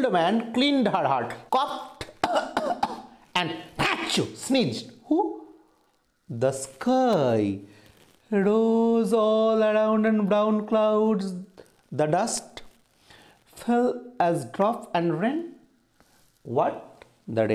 man cleaned her heart coughed and hatchu sneezed. Who? The sky. rose all around in brown clouds. The dust fell as drop and rain. What? The